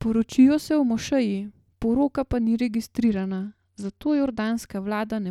Poročijo se v mošeji, poroka pa ni registrirana, zato jordanska vlada